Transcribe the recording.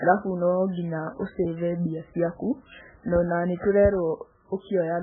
arabu no nginya ũ save mbia ciaku no na nĩtũrerwo ũkĩoya